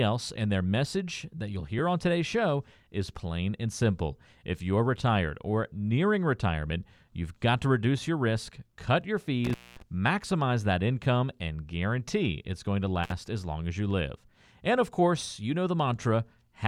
else, and their message that you'll hear on today's show is plain and simple. If you're retired or nearing retirement, you've got to reduce your risk, cut your fees, maximize that income, and guarantee it's going to last as long as you live. And of course, you know the mantra